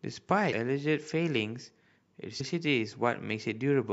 despite alleged failings its simplicity is what makes it durable